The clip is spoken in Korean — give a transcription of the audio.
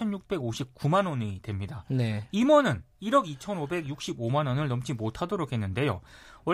4,659만 원이 됩니다. 네. 임원은 1억 2,565만 원을 넘지 못하도록 했는데요.